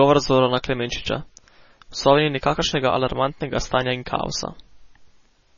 odgovor Zorana Klemenčiča: 'V Sovi ni nikakršnega alarmantnega stanja in kaosa.